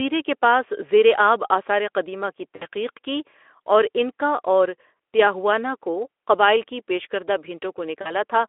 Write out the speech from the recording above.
جزیرے کے پاس زیرِ آب آثارِ قدیمہ کی تحقیق کی اور انکا اور تیاہواناکو قبائل کی پیش کردہ بھینٹوں کو نکالا تھا